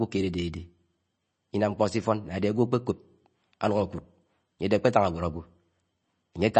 ked ade, áde Ináṃ ṇkpọ sé ifọṉ, ńá áde agẃọ. akpe-kọp aṉuṉ ákúd, áṉye ádé. akpẹtan agúod agwọ anye atan